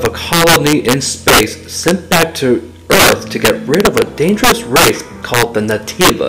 a colony in space sent back to Earth to get rid of a dangerous race called the Naytiba,